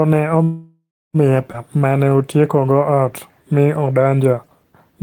ne omiye mane otiekogo ot mi odonjo